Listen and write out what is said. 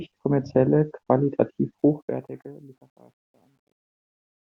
„nicht-kommerzielle, qualitativ hochwertige literarische Ansätze“.